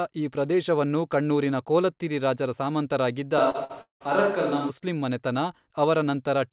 ಈ ಪ್ರದೇಶವನ್ನು ಕಣ್ಣೂರಿನ ಕೋಲತ್ತಿರಿ ರಾಜರ ಸಾಮಂತರಾಗಿದ್ದ ಅರಕ್ಕಲ್ನ ಮುಸ್ಲಿಂ ಮನೆತನ, ಅವರ ನಂತರ